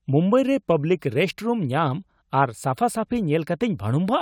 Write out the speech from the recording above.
ᱢᱩᱢᱵᱟᱭ ᱨᱮ public restroom ᱧᱟᱢ ᱟᱨ ᱥᱟᱯᱷᱟᱼᱥᱟᱹᱯᱷᱤ ᱧᱮᱞᱠᱟᱛᱮᱧ ᱵᱷᱟᱹᱲᱩᱝᱵᱷᱟᱜ